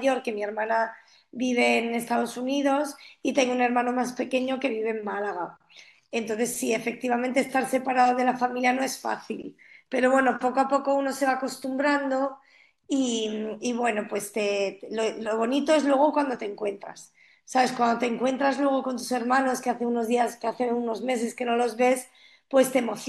mayor, que mi hermana vive en Estados Unidos, y tengo un hermano más pequeño que vive en Málaga. Entonces, sí, efectivamente estar separado de la familia no es fácil, pero bueno, poco a poco uno se va acostumbrando y, y bueno, pues te- lo, lo bonito es luego cuando te encuentras. ¿Sabes? Cuando te encuentras luego con tus hermanos que hace unos días, que hace unos meses que no los ves pues te